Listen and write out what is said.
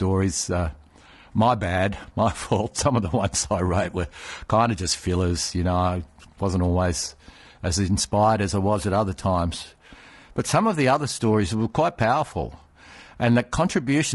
stories, uh, my bad, my fault. Some of the ones I wrote were kind of just fillers. You know, I wasn't always as inspired as I was at other times. But some of the other stories were quite powerful. And the contribution